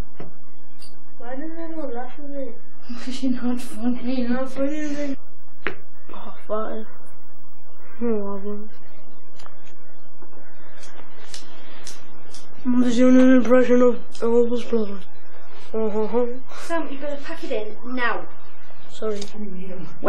not funny, not funny. Oh, fine. I'm just doing an impression of Elvis brother. Uh -huh. Sam, you better pack it in now. Sorry.